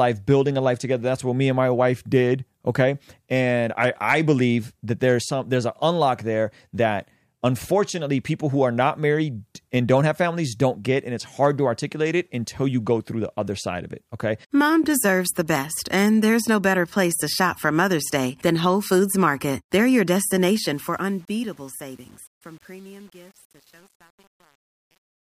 life, building a life together. That's what me and my wife did. Okay. And I, I believe that there's some, there's an unlock there that Unfortunately, people who are not married and don't have families don't get, and it's hard to articulate it until you go through the other side of it, okay? Mom deserves the best, and there's no better place to shop for Mother's Day than Whole Foods Market. They're your destination for unbeatable savings, from premium gifts to show stopping flowers and